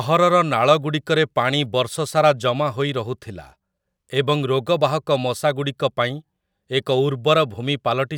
ସହରର ନାଳଗୁଡ଼ିକରେ ପାଣି ବର୍ଷସାରା ଜମା ହୋଇ ରହୁଥିଲା ଏବଂ ରୋଗବାହକ ମଶାଗୁଡ଼ିକପାଇଁ ଏକ ଉର୍ବର ଭୂମି ପାଲଟି